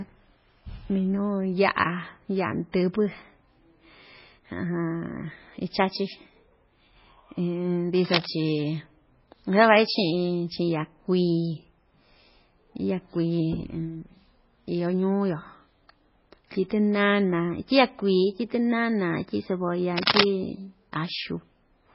minuu ya'a ya'a ndɨ́vɨ ichachí ndisochi isava'i chi'in chi'in ya'a kui ya'a kui iyo ñuu‑yo tyi'i tɨnana, ityi'i ya'a kuii, ityi'i tɨnana, ityi'i cebolla, ityi'i axu